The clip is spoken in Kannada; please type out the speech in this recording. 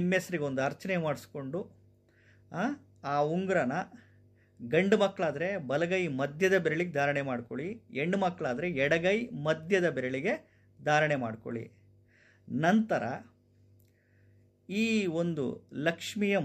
ನಿಮ್ಮ ಒಂದು ಅರ್ಚನೆ ಮಾಡಿಸ್ಕೊಂಡು ಆ ಉಂಗ್ರನ ಗಂಡು ಮಕ್ಕಳಾದರೆ ಬಲಗೈ ಮಧ್ಯದ ಬೆರಳಿಗೆ ಧಾರಣೆ ಮಾಡ್ಕೊಳ್ಳಿ ಹೆಣ್ಣು ಮಕ್ಕಳಾದರೆ ಎಡಗೈ ಮಧ್ಯದ ಬೆರಳಿಗೆ ಧಾರಣೆ ಮಾಡ್ಕೊಳ್ಳಿ ನಂತರ ಈ ಒಂದು ಲಕ್ಷ್ಮಿಯ